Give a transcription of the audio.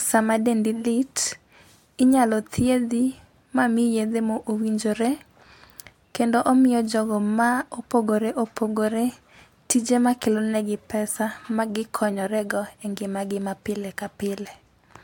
sama dendi lit inyalo thiedhi ma miyi yedhe ma owinjore. Kendo omiyo jogo ma opogore opogore tije ma kelo negi pesa ma gikonyorego e ngima gi ma pile ka pile.